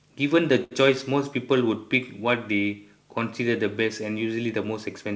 given the choice most people would pick what they consider the best and usually the most